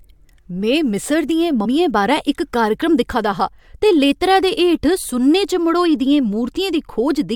में मिस्र दियें मम्मियें बारै इक कार्यक्रम दिक्खा दा हा ते लेतरै दे हेठ सुन्ने च मढ़ोई दियें मूर्तियें दी खोज